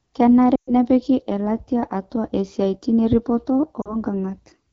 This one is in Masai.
kenare nepiki elatia atua esiaia erripoto oonkang'at